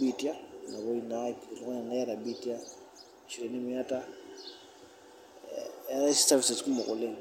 ebitia napimi